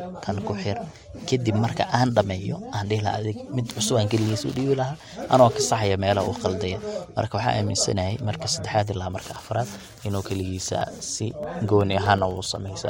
kan kuxir, kadib marki aan dameeyo, adhi mid cusub ayaan kaligiis udiibi lahaa anoo kasaxaayo meelaha uu Qalde, waxaan aamin sanahay marki sadexaad ama marki afaraad inuu kaligiisa si gooni ahaan usameen